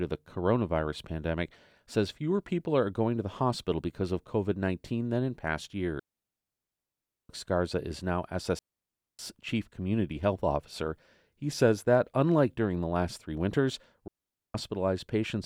of the coronavirus pandemic says fewer people are going to the hospital because of COVID 19 than in past years. Alex Garza is now SSM Chief Community Health Officer. He says that, unlike during the last three winters, hospitalized patients